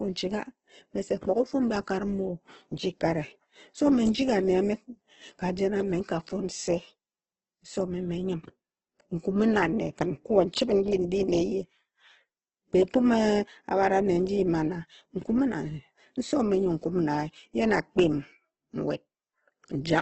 nchingha, me se kpe bhagofu mbi akari mo, nji kare. So me njighi ane ame ka jen a me nka fon nse. Nse ome me nyim. Nkumi na nne khin nkue, nchibhe nji ndi nna eye. Kpe etum abharane nji nyima nna eye nkumi na nse ome nyo nkumi na ye, ya na akpi m nwet njak